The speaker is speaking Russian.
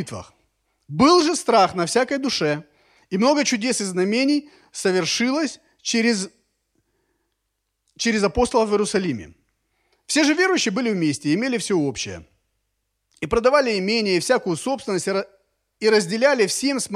молитвах. Был же страх на всякой душе – и много чудес и знамений совершилось через, через апостолов в Иерусалиме. Все же верующие были вместе, имели все общее. И продавали имение, и всякую собственность, и разделяли всем,